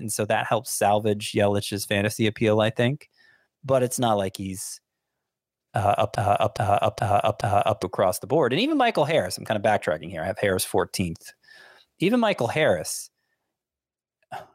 and so that helps salvage Yelich's fantasy appeal, I think. But it's not like he's uh, a across the board. And even Michael Harris, I'm kind of backtracking here. I have Harris 14th. Even Michael Harris,